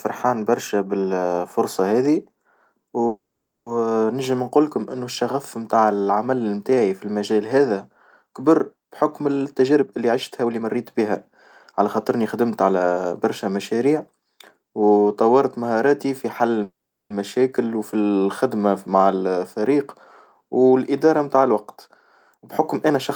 فرحان برشا بالفرصة هاذي ونجيم نجول لكم إنو الشغف نتاع العمل نتاعي في المجال هذا، كبر بحكم التجارب اللي عشتها واللي مريت بها، على خاطرني خدمت على برشا مشاريع، وطورت مهاراتي في حل المشاكل وفي الخدمة ف- مع الفريق والإدارة متاع الوقت، بحكم أنا شخص